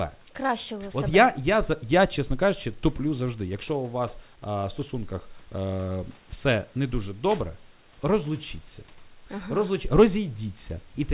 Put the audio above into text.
Кращого От себе. я, я, я, чесно кажучи, туплю завжди. Якщо у вас в стосунках все не дуже добре, розлучіться. Ага. Розлуч... Розійдіться, і